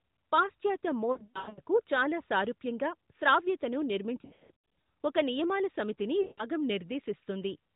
పాశ్చాత్య మోడ్ భావనకు చాలా సారూప్యంగా, శ్రావ్యతను నిర్మించడానికి ఒక నియమాల సమితిని రాగం నిర్దేశిస్తుంది.